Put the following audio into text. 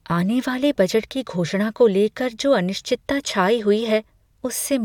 आने वाले बजट की घोषणा को लेकर जो अनिश्चितता छाई हुई है, उससे